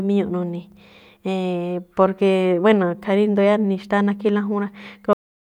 namíñuꞌ nuni̱i̱. E̱e̱n porque, bueno, khaa rí nduyáá rí nixtáá nákhí lájúún rá, kréo̱